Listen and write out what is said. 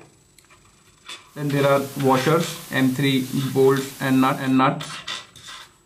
then there are washers M3 bolts and nuts